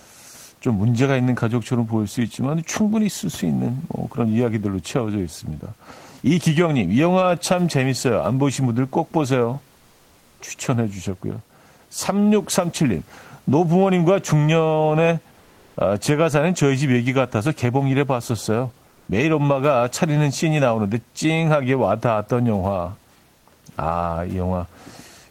좀 문제가 있는 가족처럼 보일 수 있지만 충분히 쓸 수 있는 뭐 그런 이야기들로 채워져 있습니다. 이기경님, 이 영화 참 재밌어요. 안 보신 분들 꼭 보세요. 추천해 주셨고요. 3637님, 노부모님과 중년에 아, 제가 사는 저희 집 얘기 같아서 개봉일에 봤었어요. 매일 엄마가 차리는 씬이 나오는데 찡하게 와닿았던 영화. 아, 이 영화